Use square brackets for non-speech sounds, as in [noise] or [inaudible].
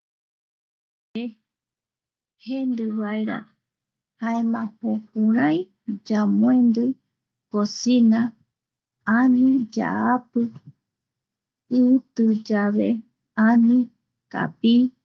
jendi vaera [noise] jaema jokurai yamboendi cocina, ani yaapi, iti yave ani kapi